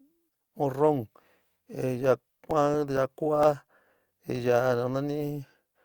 morrón, yaá kuán, yaá ku'aá, yaá nanani